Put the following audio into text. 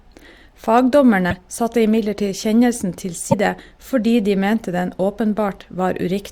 Fagdommerne satte imidlertid kjennelsen tilside, fordi de mente den åpenbart var uriktig.